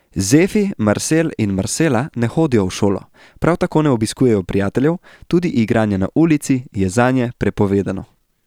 Zefi, Marsel in Marsela ne hodijo v šolo, prav tako ne obiskujejo prijateljev, tudi igranje na ulici je zanje prepovedano.